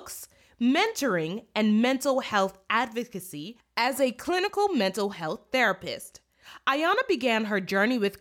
books, mentoring, and mental health advocacy as a clinical mental health therapist. Ayana began her journey with